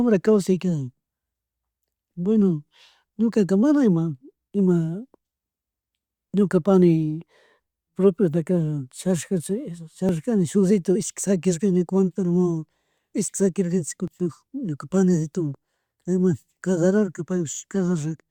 wambra kawsayka bueno ñukaka mana ima, ima. Ñuka pani propiotaka charishkacha, charishkani shukllito ishki shakirirkani ñuka mamita alma wawa ishki shaquirirish kutik ñuka panillituwan, imashuti kallararka paywash kallarar rirka